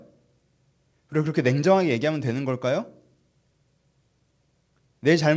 그리고 그렇게 냉정하게 얘기하면 되는 걸까요? 내 잘못이